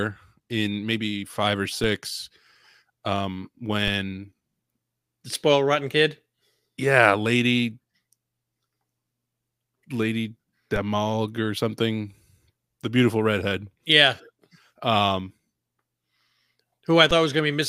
in maybe five or six, um, when the spoiled rotten kid. Yeah, lady, lady Demog or something, the beautiful redhead. Yeah. Um, who I thought was going to be